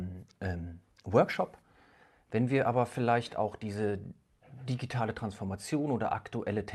ähm, Workshop, wenn wir aber vielleicht auch diese digitale Transformation oder aktuelle